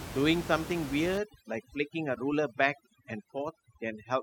doing something weird like flicking a ruler back and forth can help